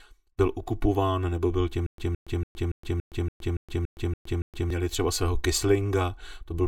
byl okupován nebo byl tím měli třeba svého Kislinga, to byl